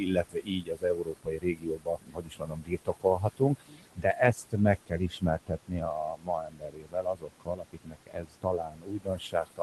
illetve így az európai régióba, hogy is mondom, birtokolhatunk, mhm. de ezt meg kell ismertetni a ma emberével, azokkal, akiknek ez talán újdonság, talán